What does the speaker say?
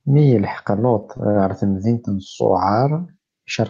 Mi yelḥeq Luṭ ɣer temdint n Ṣuɛar, icṛeq-d